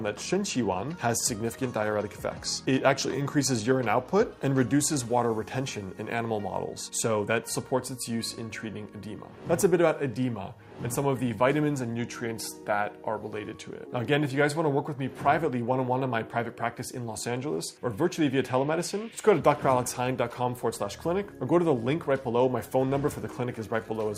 that Wan has significant diuretic effects. It actually increases urine output and reduces water retention in animal models, so that supports its use in treating edema. That's a bit about edema and some of the vitamins and nutrients that are related to it. Now again, if you guys want to work with me privately one-on-one -on, -one in my private practice in Los Angeles or virtually via telemedicine, just go to dralexheyne.com forward slash clinic or go to the link right below. My phone number for the clinic is right below as